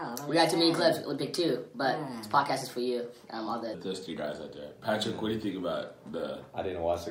out. We got too many clips. We pick two, but this podcast is for you. Um, all the thirsty guys out there. Patrick, what do you think about the? I didn't watch the